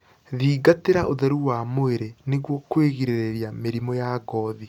Thingatĩra ũtheru wa mwĩrĩ nĩguo kugirĩrĩria mĩrimũ ya ngothi